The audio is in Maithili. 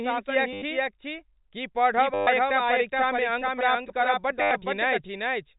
अनुशासनहीन किएक छी? की पढ़ब एक टा परीक्षा में अङ्क प्राप्त करब बड्ड कठिन अछि?